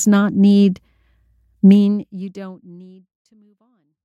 not need mean you don't need to move on.